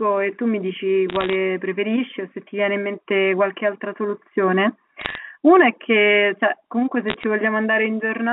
e tu mi dici quale preferisci o se ti viene in mente qualche altra soluzione. Una è che, cioè, comunque se ci vogliamo andare in